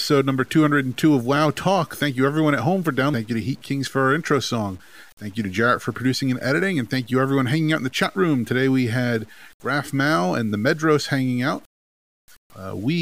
episode number 202 of WoW Talk. Thank you, everyone at home, for down. Thank you to Heat Kings for our intro song. Thank you to Jarrett for producing and editing. And thank you, everyone, hanging out in the chat room. Today we had Graf Mal and the Medros hanging out. Uh, we